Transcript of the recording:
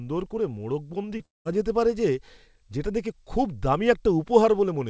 সুন্দর করে মোড়কবন্দী যেতে পারে যে, যেটা দেখে খুব দামি একটা উপহার বলে মনে